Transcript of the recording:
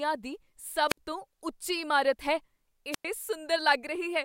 ਦੀ ਸਭ ਤੋਂ ਉੱਚੀ ਇਮਾਰਤ ਹੈ। ਸੁੰਦਰ ਲੱਗ ਰਹੀ ਹੈ!